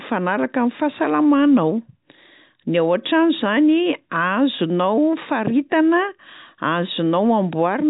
mifanaraka am'fahasalamanao. Ny ao an-trano zany azonao faritana, azonao amboarina